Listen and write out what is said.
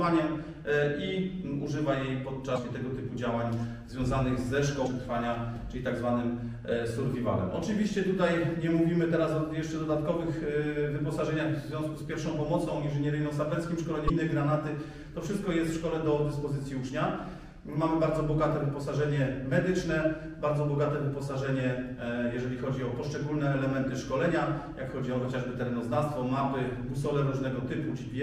e, i używa jej podczas właśnie tego typu działań związanych ze szkołą przetrwania, czyli tak zwanym e, survivalem. Oczywiście tutaj nie mówimy teraz o jeszcze dodatkowych e, wyposażeniach w związku z pierwszą pomocą inżynieryjno-sapeckim, szkoleniem miny, granaty. To wszystko jest w szkole do dyspozycji ucznia. Mamy bardzo bogate wyposażenie medyczne, bardzo bogate wyposażenie, e, jeżeli chodzi o poszczególne elementy szkolenia, jak chodzi o chociażby terenoznawstwo, mapy, busole różnego typu,